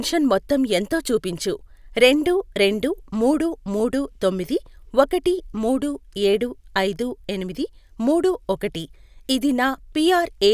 pension మొత్తం ఎంతో చూపించు రెండు రెండు మూడు మూడు తొమ్మిది ఒకటి మూడు ఏడు ఐదు ఎనిమిది మూడు ఒకటి ఇది నా పిఆర్ఏఎన్